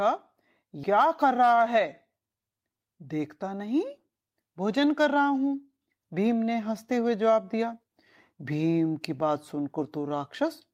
क्या कर रहा है देखता नहीं भोजन कर रहा हूं भीम ने हंसते हुए जवाब दिया भीम की बात सुनकर तो राक्षस